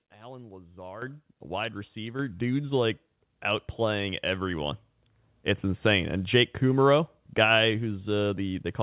Allen Lazard, wide receiver. Dude's like outplaying everyone. It's insane. And Jake Kumerow, guy who's uh, the they call